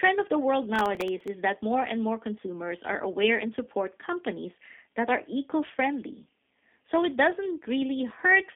trend of the world nowadays is that more and more consumers are aware and support companies that are eco friendly. So it doesn't really hurt